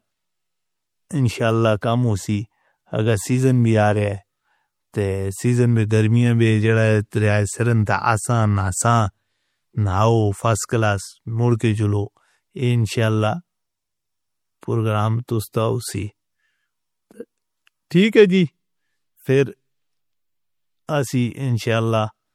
انشاءاللہ کام ہو سی۔ اگر سیزن بھی آرہے تے سیزن بھی گرمیاں بھی جڑہے تھے۔ تریائے سرندہ آسان آسان نہ ہو، فاس کلاس موڑ کے جولو انشاءاللہ پروگرام توستہ ہو سی۔ ٹھیک ہے جی